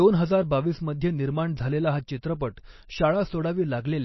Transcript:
दोन हजार बावीस मध्ये निर्माण झालेला हा चित्रपट शाळा सोडावी लागलेल्या